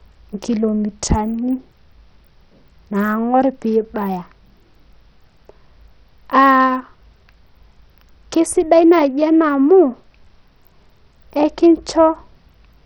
nkilomitani nang'or pibaya. Ah kesidai naji ena amu, kekincho